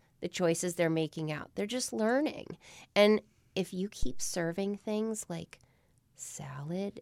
the choices they're making out. They're just learning. And if you keep serving things like salad